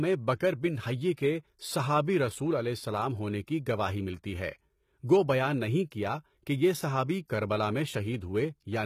میں بکر بن حیّ کے صحابیِ رسولؐ ہونے کی گواہی ملتی ہے، گو بیان نہیں کیا کہ یہ صحابی کربلا میں شہید ہوئے یا